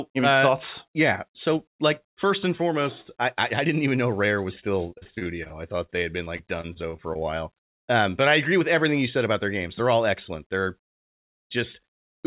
uh, thoughts? Yeah. So, like, first and foremost, I, I, I didn't even know Rare was still a studio. I thought they had been like Dunzo for a while. Um, but I agree with everything you said about their games. They're all excellent. They're just